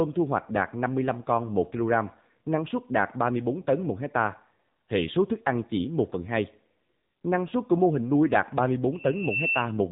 tôm thu hoạch đạt 55 con 1 kg, năng suất đạt 34 tấn 1 hecta, hệ số thức ăn chỉ 1 phần 2. Năng suất của mô hình nuôi đạt 34 tấn 1 hecta một